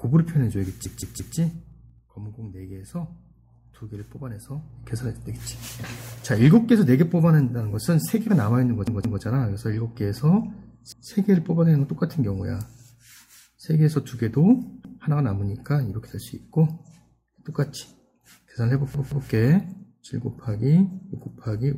곱으로 표현해줘야겠지? 검은 공 4개에서 2개를 뽑아내서 계산해야 되겠지. 자, 7개에서 4개 뽑아낸다는 것은 3개가 남아있는 거잖아. 그래서 7개에서 3개를 뽑아내는 건 똑같은 경우야. 3 개에서 2 개도 하나가 남으니까 이렇게 될 수 있고 똑같이 계산해 볼게. 7 곱하기 6 곱하기